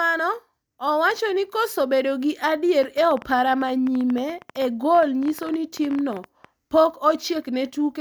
kamano, owachoni koso bedo gi adier e opara ma nyime e gol nyiso nitimno pok ochiek ne tuke